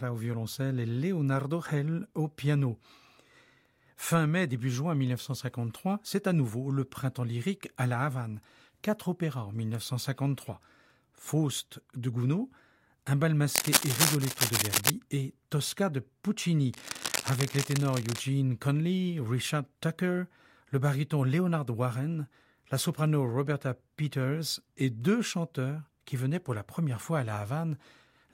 au violoncelle et Leonardo Hell au piano. Fin mai, début juin 1953, c'est à nouveau le printemps lyrique à La Havane. Quatre opéras en 1953. Faust de Gounod, un bal masqué et Rigoletto de Verdi et Tosca de Puccini, avec les ténors Eugene Conley, Richard Tucker, le baryton Leonard Warren, la soprano Roberta Peters et deux chanteurs qui venaient pour la première fois à La Havane,